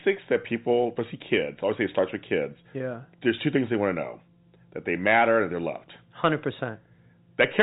that people, especially kids, I always say it starts with kids. Yeah. There's two things they want to know: that they matter and they're loved. Hundred percent. That